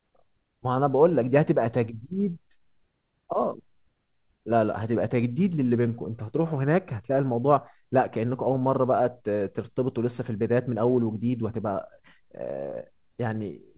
ما انا بقول لك دي هتبقى تجديد اه لا لا هتبقى تجديد للي بينكم انت هتروحوا هناك هتلاقي الموضوع لا كأنكم اول مرة بقى ت- ترتبطوا لسه في البدايات من اول وجديد وهتبقى آه يعني